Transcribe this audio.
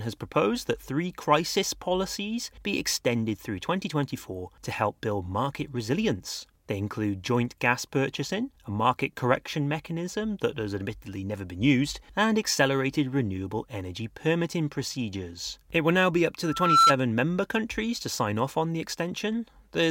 has proposed that three crisis policies be extended through 2024 to help build market resilience. They include joint gas purchasing, a market correction mechanism that has admittedly never been used, and accelerated renewable energy permitting procedures. It will now be up to the 27 member countries to sign off on the extension. There's